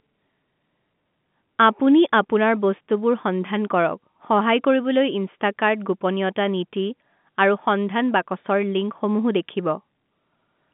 আপুনি আপোনাৰ বস্তুবোৰ সন্ধান কৰাত সহায় কৰিবলৈ ইনষ্টাকাৰ্ট গোপনীয়তা নীতি আৰু সন্ধান বাকচৰ লিঙ্কসমূহো দেখিব।